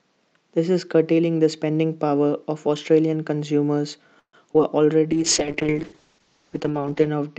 that is curtailing the spending power of Australian consumers who are already saddled with A mountain of